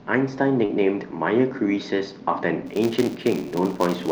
Einstein nicknamed Meyer Croesus after an ancient king known for his